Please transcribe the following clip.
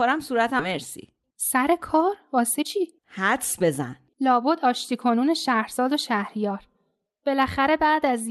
بخورم صورتم مرسی سر کار واسه چی حدس بزن لابد آشتی کنون شهرزاد و شهریار بالاخره بعد از